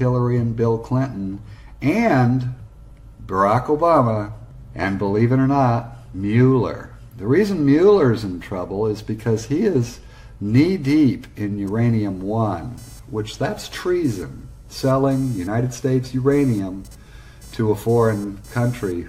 Hillary and Bill Clinton and Barack Obama, and believe it or not, Mueller. The reason Mueller's in trouble is because he is knee deep in uranium one, which that's treason, selling United States uranium to a foreign country